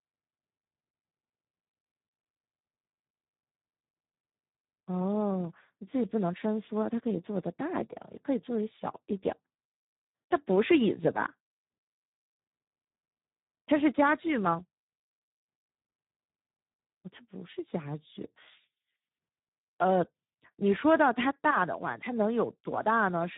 哦，自己不能伸缩，它可以做的大一点儿，也可以做的小一点儿。它不是椅子吧？它是家具吗？哦，它不是家具。你说到它大的话，它能有多大呢？